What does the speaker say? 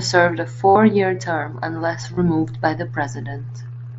served a four-year term, unless removed by the President.